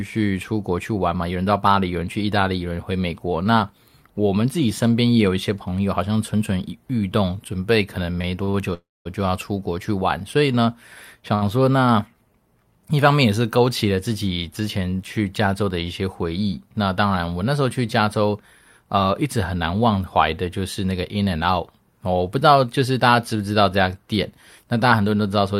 续出国去玩嘛。有人到巴黎，有人去意大利，有人回美国。那我们自己身边也有一些朋友，好像蠢蠢欲动，准备可能没多久就要出国去玩，所以呢，想说那一方面也是勾起了自己之前去加州的一些回忆。那当然，我那时候去加州，呃，一直很难忘怀的就是那个 In and Out。我不知道就是大家知不知道这家店。那大家很多人都知道说，